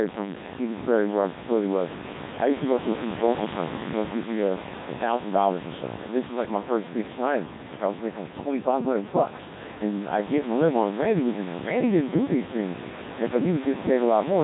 from Eden Prairie, where our facility was. I used to go to a few local signings. You know, get me a thousand dollars or so, and this was like my first big signing. It was like I was making like twenty five hundred bucks, and I get in the limo, and Randy was in there. Randy didn't do these things, eh, but he was getting paid a lot more.